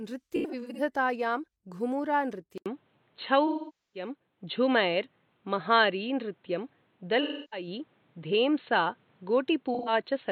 नृत्यविविधतायां घूमुरा नृत्यं, छौ झूमैर्, महारी नृत्यं, दल्खायी, धेम्सा, गोटिपुवा च